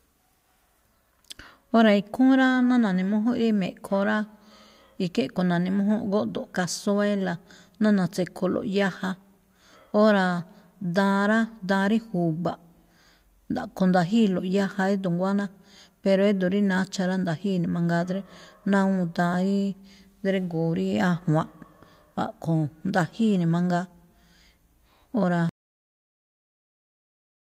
Óra̱ ikhúún rá, ná na̱ne̱mújúnꞌ rí me̱ꞌkho rá, ikhín kho̱ na̱nemújúnꞌ, góꞌdo̱ꞌ cazuela ná na̱tse̱kho̱o̱lo̱ꞌ yaja. Óra̱, daan rá, daan rí ju̱ba̱ꞌ, a̱ꞌkho̱ ndajíilo̱ꞌ yaja édo̱ nguáná, pero édo̱ rí nacha̱ rá, nda̱jíi ne̱ mangaa dré-náa awúun daan ríí drégo̱o̱ rí ajwa̱nꞌ, a̱ꞌkho̱ nda̱jíi ne̱ mangaa. Óra̱,